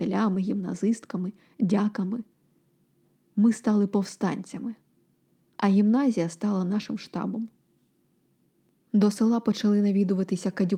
вчителями, гімназистками, дяками. Ми стали повстанцями, а гімназія стала нашим штабом. До села почали навідуватися кадюки